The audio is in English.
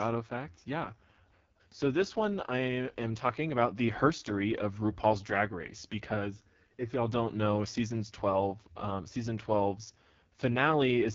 Affogato fact. Yeah. So this one I am talking about the herstory of RuPaul's Drag Race because if y'all don't know, seasons twelve, um, season 12's finale is